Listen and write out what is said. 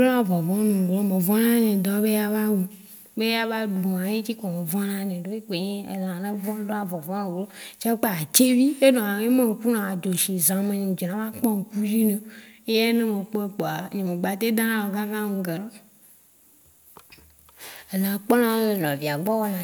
ɖona nu. Me vɔ̃na nɛ tɔ be eya va wum be eya va ɖum woa eŋtsi kpo me vɔ̃ na ne ɖe. Ekpo enyi elã ne vɔ̃ ɖoa vɔ̃vɔ̃ na amewo. Tsã kple atsevi, enɔna mí me ŋku nɔna dzoshi zã me, nye me dzi na ma kpɔ ŋkuvi nɛo. Ye me kpɔe kpɔa nye ŋgba ten dɔna alɔ kaka ŋkeo. Elã kpɔ na nu le nɔvia gbɔ wɔna